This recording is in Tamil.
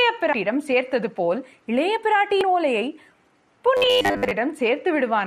பிராட்டியிடம் சேர்த்தது போல் இளைய பிராட்டியின் ஓலையை பொன்னியின் செல்வரிடம் சேர்த்து விடுவானா